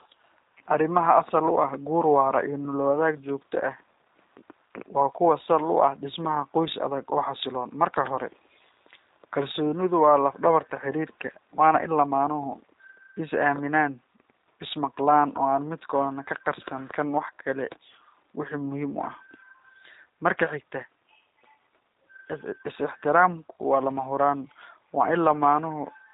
Arrimaha asal u ah gur wara iyo nolol-wadaag joogto ah waa kuwo sal u ah dhismaha qoys adag oo xasilloon. Marka hore, kalsoonidu waa laf-dhabarta xiriirka, waana in lamaanuhu is aaminaan, is maqlaan, oo aan midkoodna ka qarsan kan kale wixii muhiim ah. Marka xigta, is-ixtiraamku waa lama huraan; waa in lamaanuhu